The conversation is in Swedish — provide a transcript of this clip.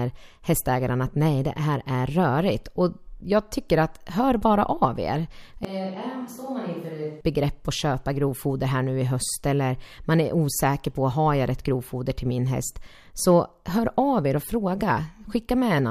hästägaren att nej, det här är rörigt. Och jag tycker att hör bara av er. Eh, står man inför ett begrepp att köpa grovfoder här nu i höst eller man är osäker på har jag rätt grovfoder till min häst? Så hör av er och fråga. Skicka med en